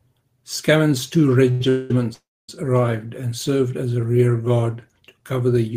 Scammon's two regiments arrived and served as a rear-guard to cover the